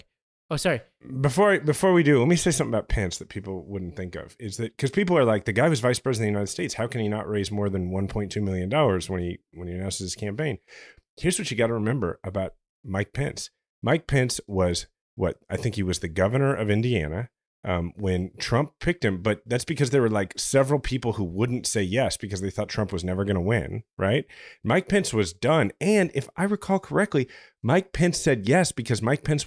Oh, sorry. Before before we do, let me say something about Pence that people wouldn't think of. Is that because people are like, the guy was vice president of the United States. How can he not raise more than one point two million dollars when he when he announces his campaign? Here's what you got to remember about Mike Pence. Mike Pence was what I think he was the governor of Indiana um, when Trump picked him, but that's because there were like several people who wouldn't say yes because they thought Trump was never going to win, right? Mike Pence was done. And if I recall correctly, Mike Pence said yes because Mike Pence